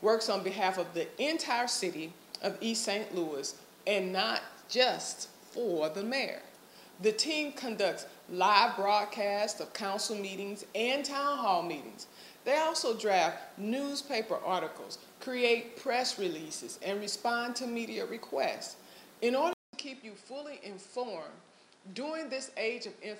works on behalf of the entire city of East St. Louis and not just or the mayor. The team conducts live broadcasts of council meetings and town hall meetings. They also draft newspaper articles, create press releases, and respond to media requests. In order to keep you fully informed, during this age of